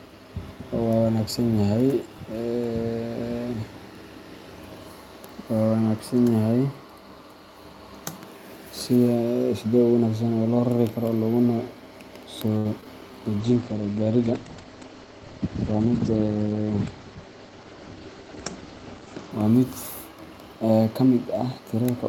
waa wanaagsan side ugu wanagsan oo lo rari karo logana so dajin karo gariga waa mid ka mid ah tiirarka